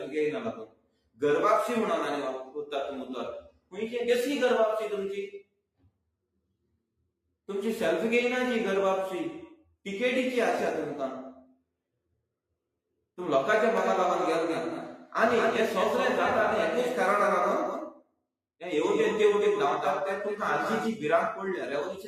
गेना लागून गरबापशी म्हणून आनी उरतात मुतर खंयची कसली गरबापशी तुमची तुमची सेल्फ जी गरबापशी टिकेटीची आशा तुमकां तू लोकांच्या मोगा लागून गेल ना आणि हे सगळें जाता ते एकूच कारणा लागून हे येवटेन ते वटेन धांवतात ते तुमकां आरजीची भिरांत पडल्या रेव्होल्युशनरी